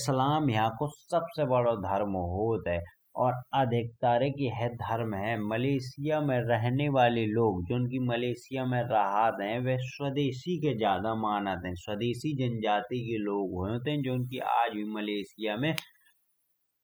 इस्लाम यहाँ को सबसे बड़ो धर्म होत है। मलेशिया में रहने वाले लोग मतलब जोन की मलेशिया में रहै वाले लोग हैं। स्वदेशी के ज़्यादा मानत हैं, स्वदेशी जनजाति के लोग होत हैं। जोन की आज भी